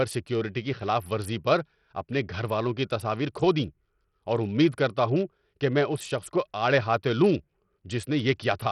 Security کی خلاف ورزی پر اپنے گھر والوں کی تصاویر کھو دیں اور امید کرتا ہوں کہ میں اس شخص کو آڑے ہاتھ لوں جس نے یہ کیا تھا۔